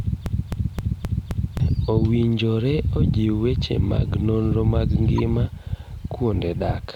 owinjore ojiw weche mag nonro mag ngima kuonde dak.